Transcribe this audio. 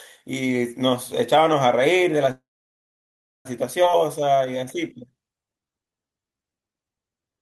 y nos echábamos a reír de la situación, cosa y así. pues.